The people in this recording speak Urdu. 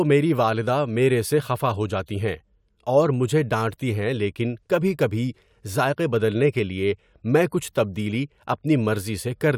میری والدہ میرے سے خفا ہو جاتی ہیں اور مجھے ڈانٹتی ہے لیکن کبھی کبھی ذائقے بدلنے کے لیے میں کچھ تبدیلی اپنی مرضی سے کر